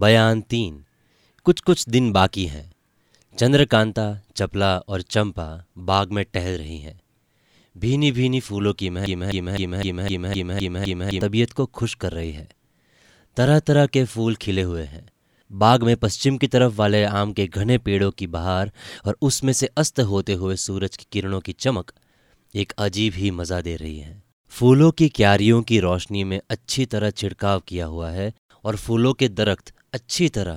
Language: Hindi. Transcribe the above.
बयान तीन कुछ कुछ दिन बाकी हैं चंद्रकांता चपला और चंपा बाग में टहल रही हैं भीनी भीनी फूलों की महक तबीयत को खुश कर रही है तरह तरह के फूल खिले हुए हैं बाग में पश्चिम की तरफ वाले आम के घने पेड़ों की बहार और उसमें से अस्त होते हुए सूरज की किरणों की चमक एक अजीब ही मज़ा दे रही है फूलों की क्यारियों की रोशनी में अच्छी तरह छिड़काव किया हुआ है और फूलों के दरख्त अच्छी तरह